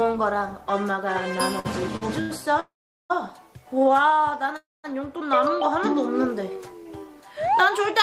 모은 거랑 엄마가 나머지 해줬어 와 나는 용돈 남은 거 하나도 없는데 난 절대